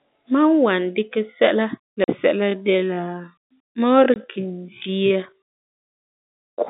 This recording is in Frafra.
Mam n wan dikɛ sɛla la sɛla de la, mam wan dikɛ dia,